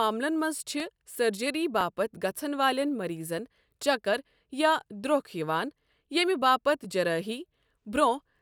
ماملن منٛز چھِٗ سرجری باپتھ گژھَن والٮ۪ن مریضَن چَکَر یا درٛۄکھ یوان ییٚمہ باپت جرٲحی برۄنٛہہ